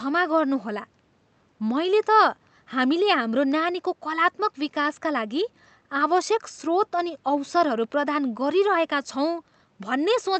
क्षमा गर्नुहोला? मैले त हामीले हाम्रो नानीको कलात्मक विकासका लागि आवश्यक स्रोत अनि अवसरहरू प्रदान गरिरहेका छौँ भन्ने